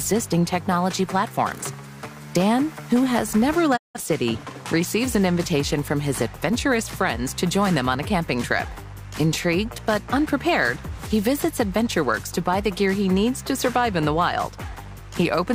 existing technology platforms. Dan, who has never left city, receives an invitation from his adventurous friends to join them on a camping trip. Intrigued but unprepared, he visits AdventureWorks to buy the gear he needs to survive in the wild. He opens